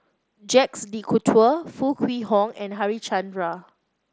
Jacques De Coutre Foo Kwee Horng and Harichandra